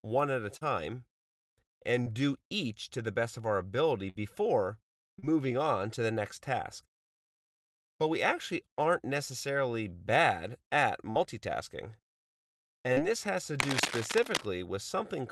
one at a time and do each to the best of our ability before moving on to the next task. But we actually aren't necessarily bad at multitasking. And this has to do specifically with something